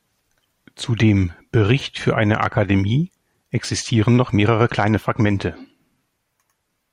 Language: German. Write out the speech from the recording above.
Zu dem "Bericht für eine Akademie" existieren noch mehrere kleine Fragmente.